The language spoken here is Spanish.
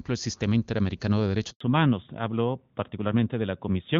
el Sistema Interamericano de Derechos Humanos. Hablo particularmente de la Comisión